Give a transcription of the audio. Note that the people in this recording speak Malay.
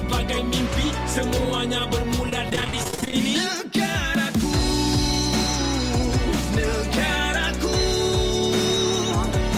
sebagai mimpi Semuanya bermula dari sini Negaraku Negaraku